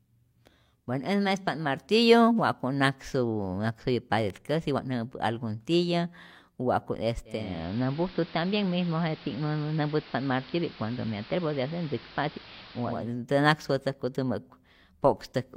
Bueno ät mespa't martillo wa'ku't naksu naksäyu paret'käsi wa't jä'mpä algun tiyä o wa'ku't este nämpujtu tambien mismo jetji'k, nn- nämputpa't martillu y cuando me atrevo de hacer ntzäkpa'tzi', wa' ntä nakswätzäjku tumä'k po'kstäk